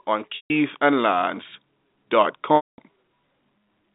on keysandlines.com.